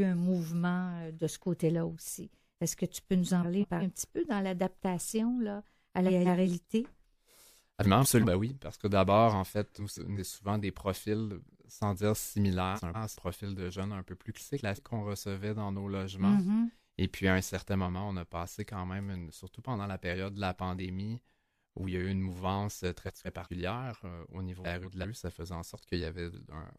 un mouvement euh, de ce côté-là aussi. Est-ce que tu peux nous en parler un petit peu dans l'adaptation à la réalité? Absolument, ben oui, parce que d'abord, en fait, nous, c'est souvent des profils, sans dire similaires, c'est un profil de jeunes un peu plus classique qu'on recevait dans nos logements. Mm-hmm. Et puis, à un certain moment, on a passé quand même, surtout pendant la période de la pandémie, où il y a eu une mouvance euh, très particulière euh, au niveau de la rue. Ça faisait en sorte qu'il y avait